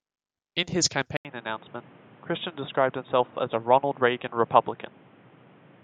In his campaign announcement, Christian described himself as a "Ronald Reagan Republican".